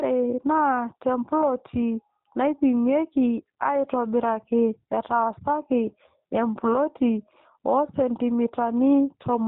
naa temploti naipimiki aaitobiraki etaasaki emploti oo sentimitani tomon